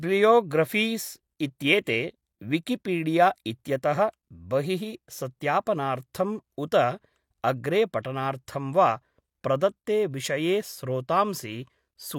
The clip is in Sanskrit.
बिब्लियोग्रफ़ीस् इत्येते, विकिपीडिया इत्यतः बहिः सत्यापनार्थं उत अग्रे पठनार्थं वा, प्रदत्ते विषये स्रोतांसि